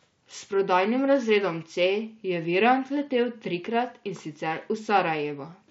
S prodajnim razredom C je Virant letel trikrat, in sicer v Sarajevo.